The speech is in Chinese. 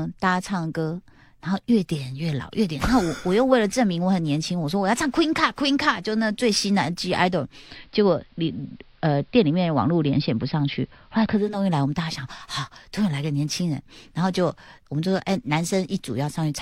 大家唱歌，然后越点越老，越点。然后我 我又为了证明我很年轻，我说我要唱 Queen 卡 Queen 卡，就那最新的 G Idol，结果你。呃，店里面网络连线不上去，后来柯震东一来，我们大家想，好，突然来个年轻人，然后就我们就说，哎，男生一组要上去